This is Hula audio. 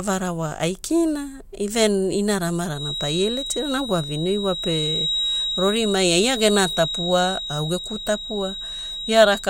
wa aikina. Even inara amarana paie letira na au wavavine oi wape rorimai ai. Ia gena tapua, au geku tapua. Ia rakau